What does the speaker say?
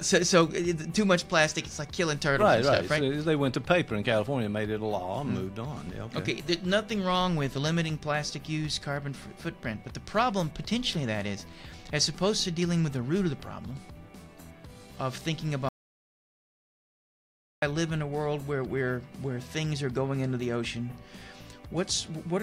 so so uh, too much plastic. It's like killing turtles. Right, right. Stuff, right. So they went to paper in California, made it a law, and mm. moved on. Yeah, okay. okay. There's nothing wrong with limiting plastic use, carbon footprint. But the problem potentially that is, as opposed to dealing with the root of the problem, of thinking about live in a world where we're where things are going into the ocean What's what